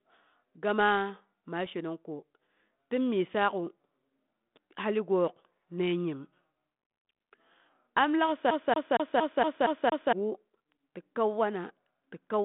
gɨ ma shenong ko tin myessak'u haligook dəi nyim, am lak saam myesgu ti kəu wana, ti kau